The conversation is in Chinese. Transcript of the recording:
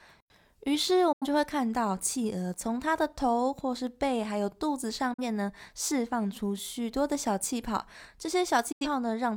于是我就会看到企鹅从它的头，或是背，还有肚子上面呢，释放出许多的小气泡。这些小气泡呢，让